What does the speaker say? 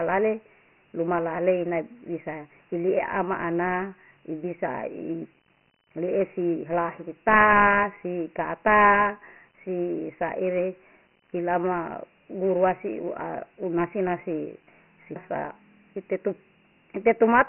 opale luma laleina bisa ilie ama ana, ibisa i lie si lahetaa, si kata, si saire hilama guru wasi a unasi nasi sinastaem. Ite tetu mata